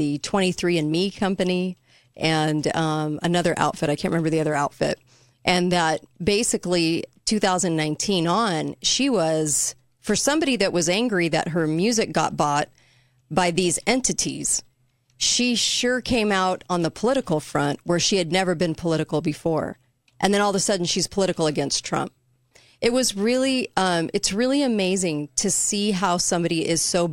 the 23andme company and um, another outfit. I can't remember the other outfit. And that basically 2019 on, she was, for somebody that was angry that her music got bought by these entities, she sure came out on the political front where she had never been political before. And then all of a sudden she's political against Trump. It was really, um, it's really amazing to see how somebody is so